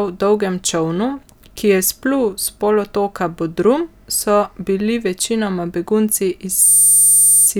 dolgem čolnu, ki je izplul s polotoka Bodrum, so bili večinoma begunci iz